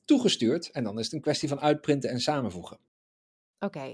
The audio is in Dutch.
toegestuurd. En dan is het een kwestie van uitprinten en samenvoegen. Oké,